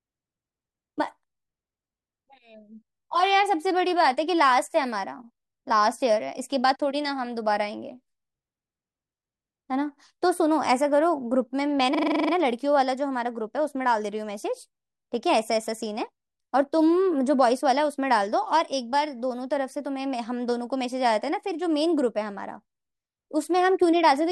म- हम्म और यार सबसे बड़ी बात है कि लास्ट है हमारा लास्ट ईयर है इसके बाद थोड़ी ना हम दोबारा आएंगे है ना तो सुनो ऐसा करो ग्रुप में मैं ना लड़कियों वाला जो हमारा ग्रुप है उसमें डाल दे रही हूँ मैसेज ठीक है ऐसा ऐसा सीन है और तुम जो बॉयस वाला है उसमें डाल दो और एक बार दोनों तरफ से तुम्हें मैं- हम दोनों को मैसेज आ जाता है ना फिर जो मेन ग्रुप है हमारा उसमें हम क्यों नहीं डाल सकते